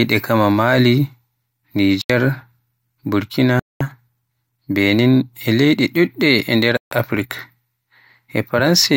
leyɗe kamaa ba Mali, Nijer, Burkina, Benin e leyɗe ɗuɗɗe e nder Afrik. E Faranse